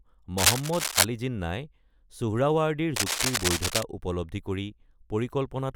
মহম্মদ আলী জিন্নাই সুহৰাৱাৰ্ডীৰ যুক্তিৰ বৈধতা উপলব্ধি কৰি পৰিকল্পনাটোৰ